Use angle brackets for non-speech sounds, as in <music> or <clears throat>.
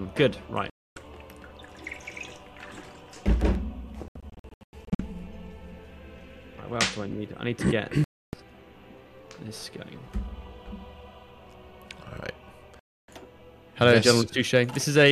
Good. Right. Right. What else do I need? I need to get <clears throat> this going. Hello, yes. gentlemen. Touche. This is a